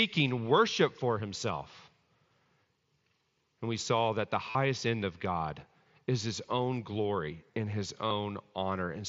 seeking worship for himself. And we saw that the highest end of God is his own glory and his own honor. And